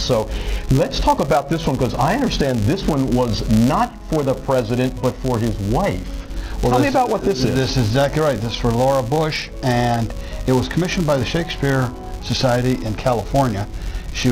So let's talk about this one because I understand this one was not for the president but for his wife. Well, Tell this, me about what this is. This is exactly right. This is for Laura Bush, and it was commissioned by the Shakespeare Society in California. She